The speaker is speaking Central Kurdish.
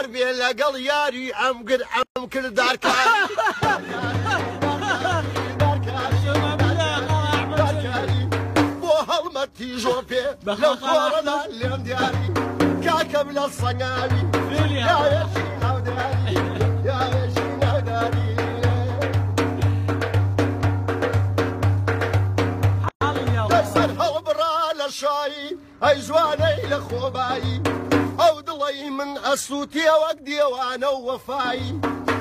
بێ لەگەڵ یاری ئەم گر ئەم کرددارکاری خۆڵەتی ژۆ پێ لە خۆڵەدا لێم دیاری کاکەم لە سەنگاوی یاێشی ناوداری یاێشی ناوداری سەر هەڵبرا لە شایی ئەی جوانەی لە خۆبایی ئەو دڵی من ئەسووتە وەک دیێوانە و وەفایی